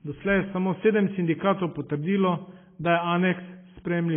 Doslej je samo sedem sindikatov potrdilo, da je aneks sprejemljiv.